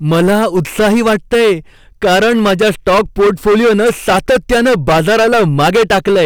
मला उत्साही वाटतंय, कारण माझ्या स्टॉक पोर्टफोलिओनं सातत्यानं बाजाराला मागे टाकलंय.